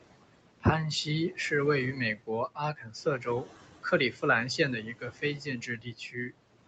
潘西是位于美国阿肯色州克里夫兰县的一个非建制地区。